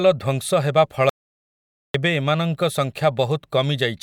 ଧ୍ୱଂସ ହେବା ଫଳରେ, ଏବେ ଏମାନଙ୍କ ସଂଖ୍ୟା ବହୁତ୍ କମିଯାଇଛି